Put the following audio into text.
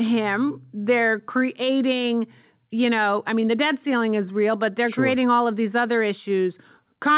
him, they're creating, you know, I mean, the debt ceiling is real, but they're sure. creating all of these other issues.